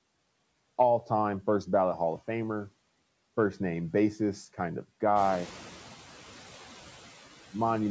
All time first ballot Hall of Famer, first name basis kind of guy, monumental